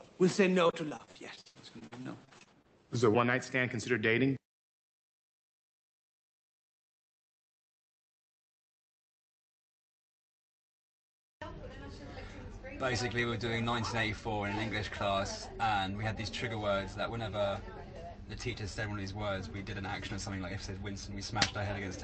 We'll say no to love, yes. It's going to be a no. Is a one night stand considered dating? Basically, we were doing 1984 in an English class, and we had these trigger words that whenever the teacher said one of these words, we did an action of something like if it Winston, we smashed our head against the